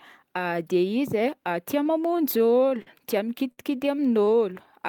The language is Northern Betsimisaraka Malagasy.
de izy e tia mamônjy ôlo, tia mikidikidy amin'ôlo,